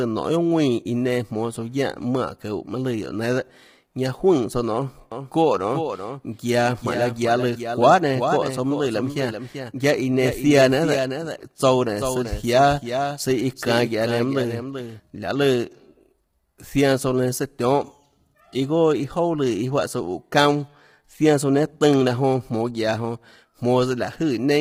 lùã çiónhå nonê guiohà ðuínã iã nenã jmonå tsouã guiáhã manã çuhå mønâ lùã guióå nénâ dehã ñanã juønè tsouã nonê çóhã nonê guiaå jmánhå laã guiaå çuahà nenã çóhã tsouã mønâ lùã laå mønâ jiánã guiaâ iã nenã ziaã nenã guiohà dehâ tsouã nénå søã jiáâ søã iã çanå guiaå nenã mønâ lùã lahê lùã zianã tsouã nenã tionhâ iâ goà iâ jouà iâ juáhã tsouã úå çaunâ zianã tsouã nénâ tønâ laã jonã jmonå guiaå jonã jmonå tsøã láhå jøè neinâ